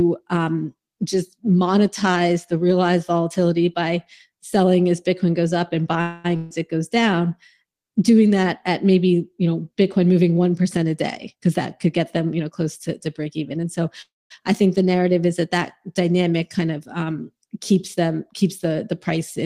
um, just monetize the realized volatility by selling as Bitcoin goes up and buying as it goes down doing that at maybe you know bitcoin moving 1% a day because that could get them you know close to, to break even and so i think the narrative is that that dynamic kind of um, keeps them keeps the the price in